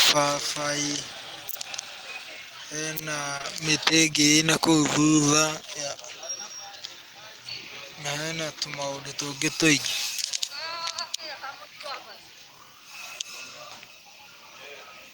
ibabaĩ, hena mĩtĩ ĩngĩ ĩ na kũu thutha, na hena tũmaũndũ tũngĩ tũingĩ.